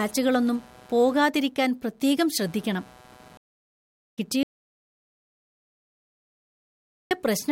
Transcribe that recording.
ബാച്ചുകളൊന്നും പോകാതിരിക്കാൻ പ്രത്യേകം ശ്രദ്ധിക്കണം; നെഗറ്റീവ് ആകെ പ്രശ്നമാവും.